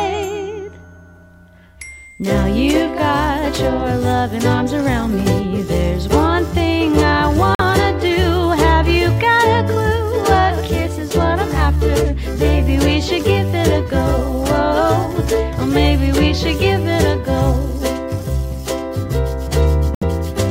Now you've got your loving arms around me. There's one thing I wanna do. Have you got a clue? A kiss is what I'm after. Maybe we should give it a go. Oh, or maybe we should give it a go.